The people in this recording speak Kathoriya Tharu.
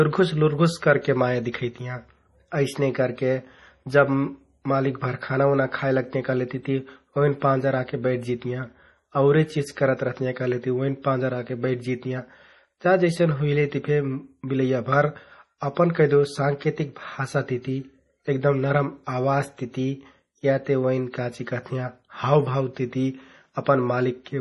लुरघुस लुरघुस करके माया दिखैतियाँ । अइसने करके जब मालिकभर खाना उना खाइ लगतियाँ, कहलेतिति ओइन पाँजर आके बैठजितियाँ, औरे चिज करत रहतियाँ कहलेतिति ओइनन पाँजर आके बैठजितियाँ । जा जइसन हुइलेति फे बिलैयाभर अपन कैहदेउ साँकेतिक भाषा तिति, एगदम नरम आवाज तिति, याते ओइन काचिकहतियाँ हाउभाउ तिति अपन मालिकके